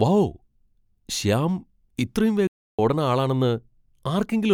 Wow ! Shyam ഇത്രയും ഓടണ ആളാണെന്ന് ആർക്കെങ്കിലും